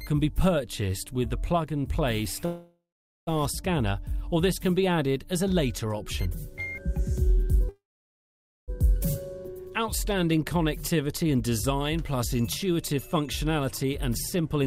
can be purchased with the plug and play star scanner, or this can be added as a later option outstanding connectivity and design, plus intuitive functionality and simple